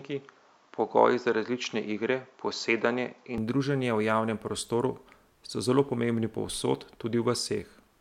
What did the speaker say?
pogoji za različne igre, posedanje in druženje v javnem prostoru so zelo pomembni povsod, tudi v vaseh.